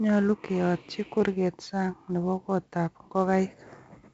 nyolu keyaatyi kurget sang nebo kotab ngogaik